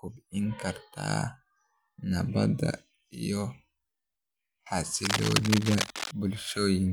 kobcin kartaa nabadda iyo xasilloonida bulshooyinka.